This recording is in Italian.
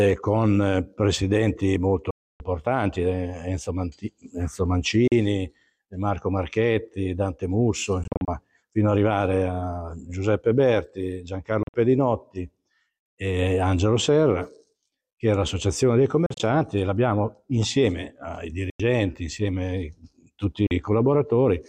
eh, con eh, presidenti molto importanti, eh, Enzo, Manti, Enzo, Mancini, Marco Marchetti, Dante Musso, insomma, fino ad arrivare a Giuseppe Berti, Giancarlo Pedinotti e Angelo Serra che era l'associazione dei commercianti e l'abbiamo insieme ai dirigenti, insieme a tutti i collaboratori,